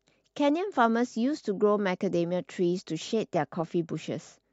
Kenyan farmers used to grow macadamia trees to shade their coffee bushes